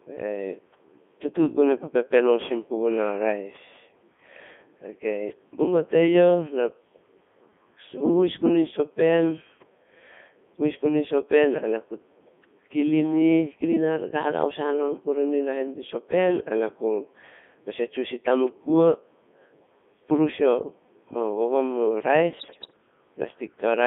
Tutuut gun papu peno sin puguna o rais. Ok, mumuo teyouh huhuis gun i sopen. Huis gun in sopen ai na ku kilin ih, kilin hagagaos hanon kuru ih nahen tin sopen, ana ku mes e tsius in tamup kuo, purus yo mo gogom o rais, plastik to